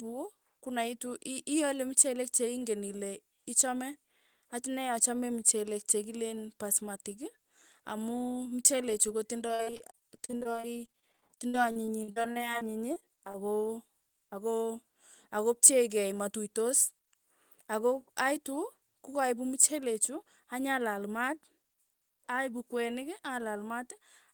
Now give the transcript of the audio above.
konaitu, i- i- iale mchelek cheng'en ile ichame. akine achame mchelek chekileen pasmatik amu mchelek chu kotindoi tindoi tindoi anyinyindo ne anyiny, ako- ako- ako pcheekei mauitos, ako aitu, kokaipu mchelek chu, anyalal maat, aipu kwenik alal maat,